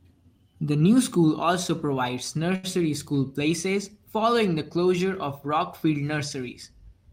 The new school also provides nursery school places, following the closure of Rockfield Nursery.